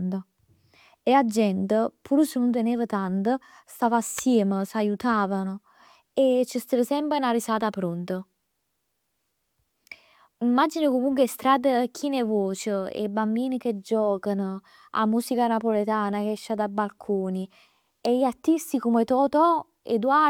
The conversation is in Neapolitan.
E 'a gent pur si nun tenev tant stev assiem e s'aiutavan e c' stev sempr 'na risata pront. Immagina comunque 'e strade chien 'e voc, 'e bambini che giocano, 'a musica napoletana che esce dai balconi e gli artisti come Totò, Eduardo,